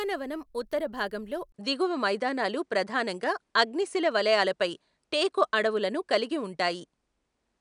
ఉద్యానవనం ఉత్తర భాగంలో దిగువ మైదానాలు ప్రధానంగా అగ్నిశిల వలయాలపై టేకు అడవులను కలిగి ఉంటాయి.